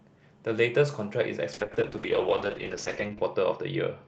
the latest contract is expected to be awarded in the second quarter of the year